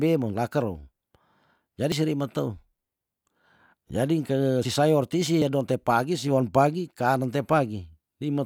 me lakerung jadi se ri mateu jadi ngke si sayor tii si edon te pagi siwon pagi kanen te pagi ni